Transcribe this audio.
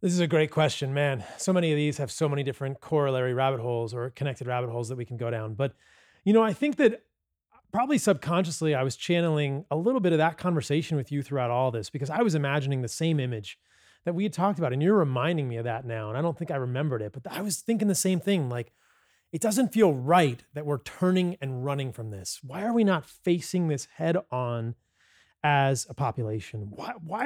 This is a great question, man. So many of these have so many different corollary rabbit holes or connected rabbit holes that we can go down. But you know, I think that probably subconsciously I was channeling a little bit of that conversation with you throughout all this because I was imagining the same image that we had talked about. And you're reminding me of that now. And I don't think I remembered it, but I was thinking the same thing. Like, it doesn't feel right that we're turning and running from this. Why are we not facing this head on as a population? Why, why